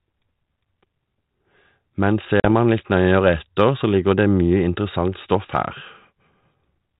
Men ser man litt nøyere etter, så ligger det mye interessant stoff her.